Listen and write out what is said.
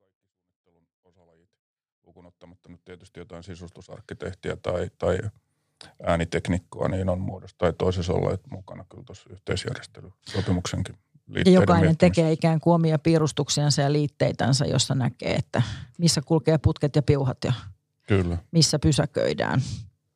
kaikki suunnittelun osalajit, lukuun ottamatta nyt tietysti jotain sisustusarkkitehtiä tai, tai ääniteknikkoa, niin on muodossa tai toisessa olleet mukana kyllä tuossa yhteisjärjestelysopimuksenkin Jokainen tekee ikään kuin omia piirustuksiansa ja liitteitänsä, jossa näkee, että missä kulkee putket ja piuhat ja Kyllä. missä pysäköidään.